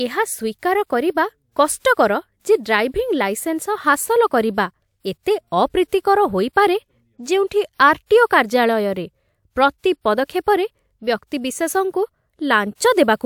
ଏହା ସ୍ୱୀକାର କରିବା କଷ୍ଟକର ଯେ ଡ୍ରାଇଭିଂ ଲାଇସେନ୍ସ ହାସଲ କରିବା ଏତେ ଅପ୍ରୀତିକର ହୋଇପାରେ, ଯେଉଁଠି ଆର୍.ଟି.ଓ. କାର୍ଯ୍ୟାଳୟରେ ପ୍ରତି ପଦକ୍ଷେପରେ ବ୍ୟକ୍ତିବିଶେଷଙ୍କୁ ଲାଞ୍ଚ ଦେବାକୁ